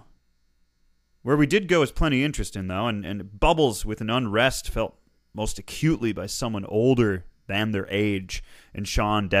where we did go is plenty interesting, though, and, and bubbles with an unrest felt most acutely by someone older than their age, and Sean